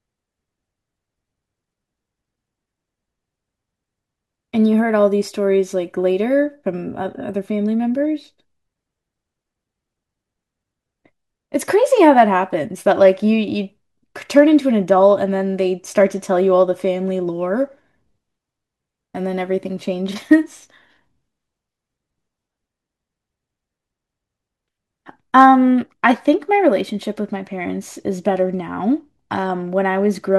And you heard all these stories like later from oth- other family members? It's crazy how that happens, that like you you c- turn into an adult and then they start to tell you all the family lore and then everything changes. Um, I think my relationship with my parents is better now. Um, when I was